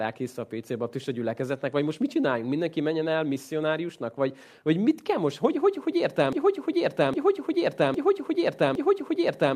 lelkész a PC Baptista gyülekezetnek, vagy most mit csináljunk? Mindenki menjen el misszionáriusnak? Vagy, vagy mit kell most? Hogy, hogy, hogy értelmezzük